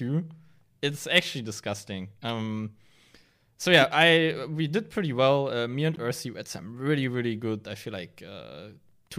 you. It's actually disgusting. Um, so yeah, I we did pretty well. Uh, me and Ursi had some really really good. I feel like uh,